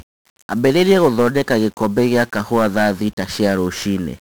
ambĩrĩria guthondeke gĩkombe gĩa kahũa thaa thita cia rũcinĩ